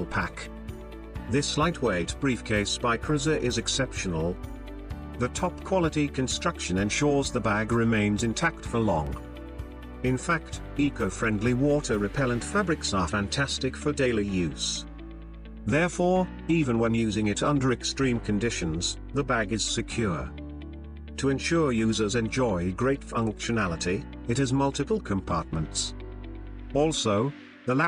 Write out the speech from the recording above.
pack. This lightweight briefcase by KROSER is exceptional. The top quality construction ensures the bag remains intact for long. In fact, eco-friendly water-repellent fabrics are fantastic for daily use. Therefore, even when using it under extreme conditions, the bag is secure. To ensure users enjoy great functionality, it has multiple compartments. Also, the